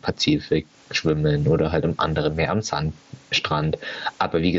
Pazifik schwimmen oder halt am anderen Meer, am Sandstrand. Aber wie